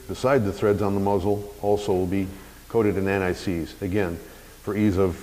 beside the threads on the muzzle also will be coated in anti-seize, again, for ease of